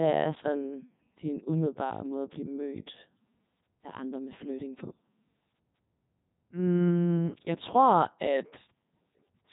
Hvad er sådan din umiddelbare måde at blive mødt af andre med flytting på? Mm, jeg tror, at